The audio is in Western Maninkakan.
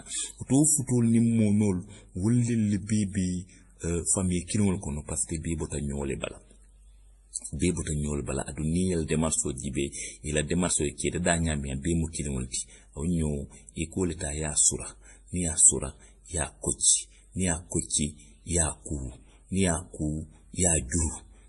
Woto wo futoolu niŋ moonoolu, wolu le le bee be, oo, famii kono parisiko i bee boto ňoo le bala. I bee bota ňoo le bala, aduŋ niŋ i ye i la demarisoo jiibee, i la demarisoo, i ka i daadaa ňaamiŋ. a bee mu kiliŋo le ti. Wo ňoo i ka wo le taa i ye a sura, niŋ i ye a sura, i ye a kocci, niŋ i ye a kocci, i ye a kuu. niŋ i ye a kuu, i ye a juruu,